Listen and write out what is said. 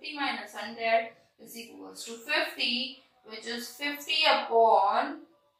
minus hundred is equal to fifty which is fifty upon